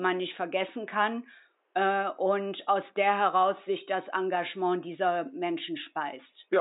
man nicht vergessen kann äh, und aus der heraus sich das Engagement dieser Menschen speist. Ja,